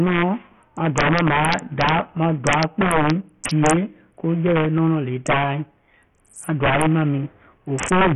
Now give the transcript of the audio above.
guùnɔ̀ɔŋ maŋ doauŋ mȧŋ mȧŋ yaȧ daȧ maŋ doa kpɛ̀ɛ̀ùŋ tìyèe ko jɛ̀wɛ̀ nɔɔnɔŋ le taai, maŋ doa nyiŋ mȧŋ miiŋ òfoo